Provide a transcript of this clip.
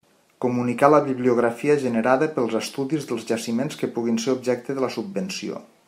Comunicar la bibliografia generada pels estudis dels jaciments que puguin ser objecte de la subvenció.